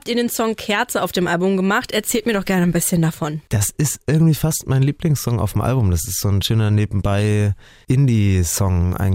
habt ihr den Song Kerze auf dem Album gemacht. Erzählt mir doch gerne ein bisschen davon. Das ist irgendwie fast mein Lieblingssong auf dem Album. Das ist so ein schöner nebenbei Indie-Song